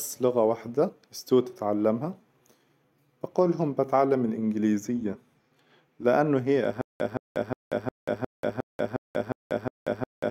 بس لغة وحدة، استوي تتعلمها؟ بقولهم بتعلم الإنجليزية، لأنه هي أهم الشركات